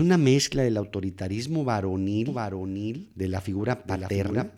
una mezcla del autoritarismo varonil de la figura paterna